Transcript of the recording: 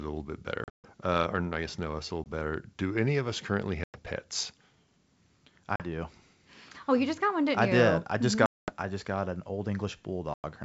a little bit better, uh, or I guess know us a little better. Do any of us currently have pets? I do. Oh, you just got one, didn't I you? I did. I just mm-hmm. I just got an old English bulldog. Her